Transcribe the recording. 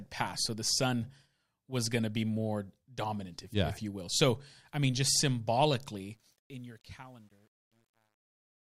had passed. So the sun was going to be more dominant, if, yeah. if you will. So, I mean, just symbolically in your calendar, you have